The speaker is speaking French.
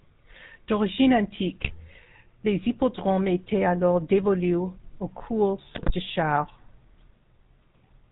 D'origine antique, les hippodromes étaient alors dévolus aux courses de chars.